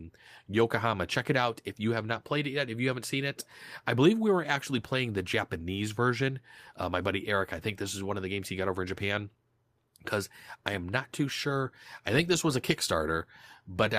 Yokohama, check it out if you have not played it yet. If you haven't seen it, I believe we were actually playing the Japanese version. Uh, my buddy Eric, I think this is one of the games he got over in Japan because I am not too sure. I think this was a Kickstarter, but